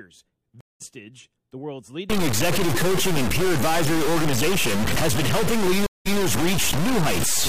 Vistage, the world's leading executive coaching and peer advisory organization, has been helping leaders reach new heights.